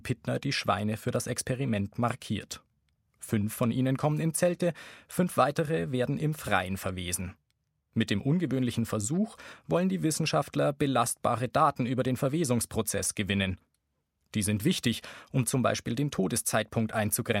Pittner die Schweine für das Experiment markiert. Fünf von ihnen kommen in Zelte, fünf weitere werden im Freien verwesen. Mit dem ungewöhnlichen Versuch wollen die Wissenschaftler belastbare Daten über den Verwesungsprozess gewinnen. Die sind wichtig, um zum Beispiel den Todeszeitpunkt einzugrenzen.